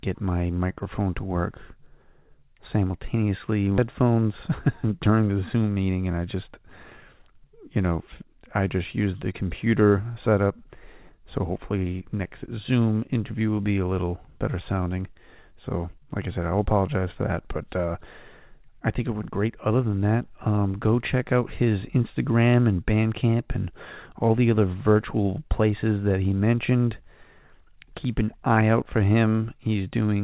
get my microphone to work simultaneously with headphones during the Zoom meeting, and I just, you know, I just used the computer setup so hopefully next Zoom interview will be a little better sounding. So like I said, I'll apologize for that, but uh, I think it went great. Other than that, um, go check out his Instagram and Bandcamp and all the other virtual places that he mentioned. Keep an eye out for him. He's doing